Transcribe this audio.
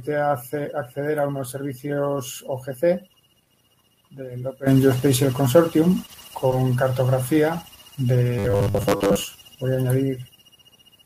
acceder a unos servicios OGC del Open Geospatial Consortium con cartografía, de ortofotos. Voy a añadir